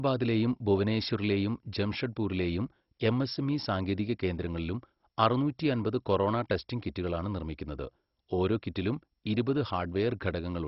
ഹൈദരാബാദിലെയും ഭുവനേശ്വറിലെയും ജംഷഡ്പൂരിലെയും എംഎസ്മി സാങ്കേതിക കേന്ദ്രങ്ങലും അറുനൂറ്റി അമ്പത് കൊറോണ ടെസ്റ്റിംങ് കിറ്റുകളാണ് നിർമ്മിക്കുന്നത്. ഓരോ കിറ്റിലും ഇരുപത് ഹാഡ് വെയർ ഘടകങ്ങളുണ്ട്.